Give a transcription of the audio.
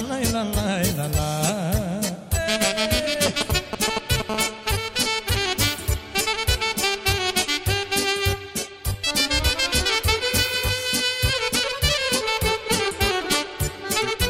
la la la la